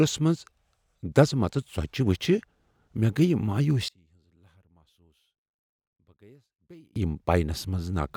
منٛز دزمژٕ ژوچہِ وٕچھ، مےٚ گٔیہ مایوسی ہٕنٛز لہر محسوس۔ بہ گٔیس بیٚیہ یم پینس منٛز ناکام۔